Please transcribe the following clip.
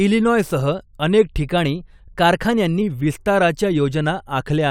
इलिनॉयसह अनेक ठिकाणी कारखान्यांनी विस्ताराच्या योजना आखल्या